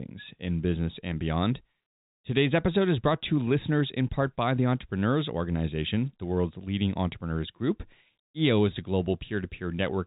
things in business and beyond. Today's episode is brought to listeners in part by the Entrepreneurs Organization, the world's leading entrepreneurs group. EO is a global peer to peer network